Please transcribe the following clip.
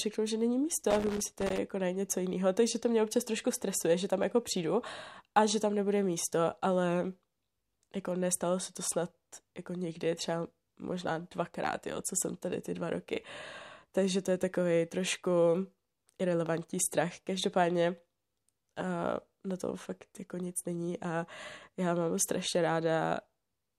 řeknou, že není místo a vy musíte jako najít něco jiného. Takže to mě občas trošku stresuje, že tam jako přijdu a že tam nebude místo, ale jako nestalo se to snad jako někdy, třeba možná dvakrát, jo, co jsem tady ty dva roky. Takže to je takový trošku irrelevantní strach. Každopádně uh, na to fakt jako nic není a já mám strašně ráda